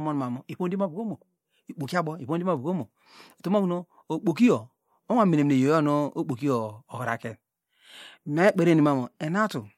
mumonmanu ivomdiomaovuka omo ikpokiyo abo ivomdiomovuka aomo utomokum okpokiyo onwamenemina iyoyonu okpoki ohoraken me abome kperienimanu enatu